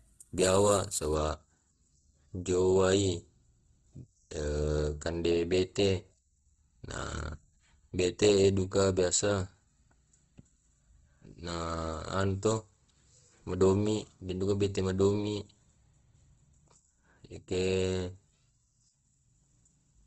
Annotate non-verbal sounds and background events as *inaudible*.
biawak saba jo wai *hesitation* kande bete na *hesitation* bete duka biasa na *hesitation* anu to madomi deng duka bete madomi yake